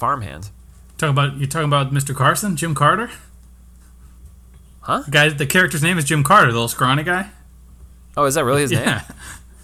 farmhand. Talking about you talking about Mr. Carson, Jim Carter. Huh? The guy, the character's name is Jim Carter, the little scrawny guy. Oh, is that really his yeah. name?